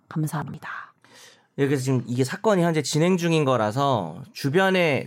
감사합니다. 이렇서 예, 지금 이게 사건이 현재 진행 중인 거라서 주변에